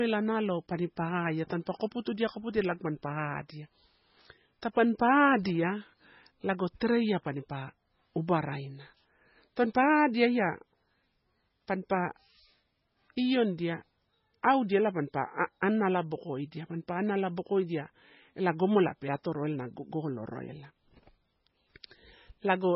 roila nalo panipa aia, tanpa koputudia, koputudia lago mampa adia. Tampa padia lago tereiai panipa obaraina. Tanpa adia ei a panpa ion dia audia ela panpa anala, panpa anala bokoidia ela gomola pe atorro ela, lago goreiala. Lago